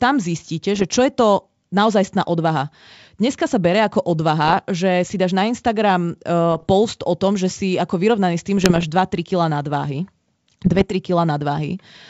tam zistíte, že čo je to naozajstná odvaha. Dneska sa bere ako odvaha, že si dáš na Instagram post o tom, že si ako vyrovnaný s tým, že máš 2-3 kila nadváhy. 2-3 kila nadváhy.